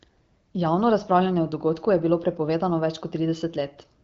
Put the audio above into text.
Javno razpravljanje o dogodku je bilo prepovedano več kot trideset let.